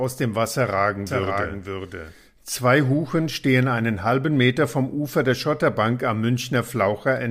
aus dem Wasser ragen würde. Zwei Huchen stehen einen halben Meter vom Ufer der Schotterbank am Münchner Flaucher